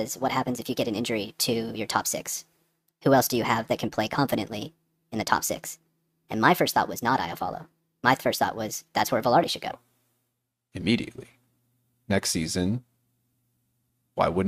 what happens if you get an injury to your top six? Who else do you have that can play confidently in the top six? And my first thought was not Iafallo. My first thought was that's where Vilardi should go immediately. Next season, why wouldn't